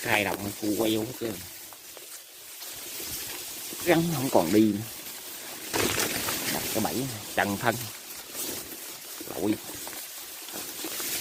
khai động khu quay hết trơn rắn không còn đi nữa đặt cái bẫy trần thân lội